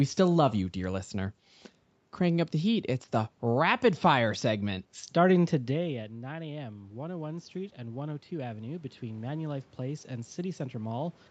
still love you, dear listener cranking up the heat. It's the rapid fire segment. Starting today at 9 a.m., 101 Street and 102 Avenue between Manulife Place and City Center Mall will